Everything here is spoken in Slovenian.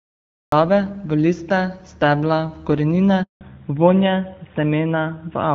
njihove cvetove, v liste, stebla, v korenine, v vonje, v semena, v